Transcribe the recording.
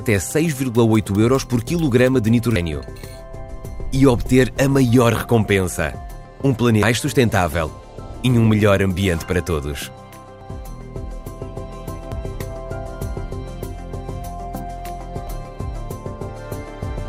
até 6,8 euros por quilograma de nitrogênio e obter a maior recompensa um planeta mais sustentável e um melhor ambiente para todos.